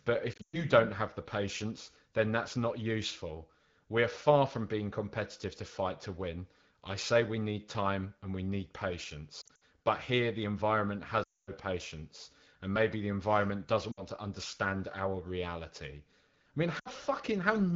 but if you don't have the patience, then that's not useful. We are far from being competitive to fight to win. I say we need time and we need patience. But here, the environment has patience, and maybe the environment doesn't want to understand our reality. I mean, how fucking how